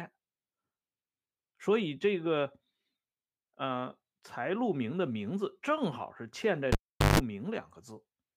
彦。所以这个，呃，柴陆明的名字正好是嵌在明”两个字，